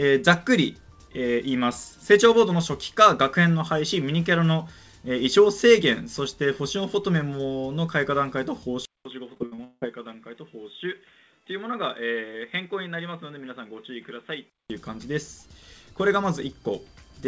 えー、ざっくり、えー、言います。成長ボードの初期化、学園の廃止、ミニキャラの、えー、衣装制限、そして星のフォトメモの開花段階と報酬、星5フォトメモの開花段階と報酬というものが、えー、変更になりますので、皆さんご注意くださいっていう感じです。これがまず1個で